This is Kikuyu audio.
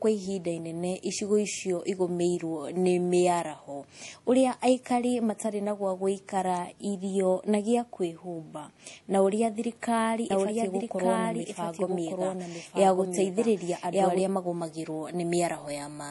kwa ihinda inene icigo icio igũmĩirwo nĩ mĩaraho. Ũrĩa aikari matarĩ na gwagũikara, irio na gĩa kwĩhumba, na ũrĩa thirikari ĩbatiĩ gũkorwo na mĩbango mĩega ya gũteithĩrĩria andũ arĩa magũmagĩrwo nĩ mĩaraho ya